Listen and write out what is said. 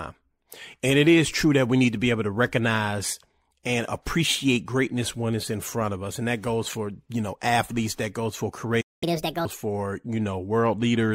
And it is true that we need to be able to recognize and appreciate greatness when it's in front of us. And that goes for, you know, athletes, that goes for creatives, that goes for, you know, world leaders,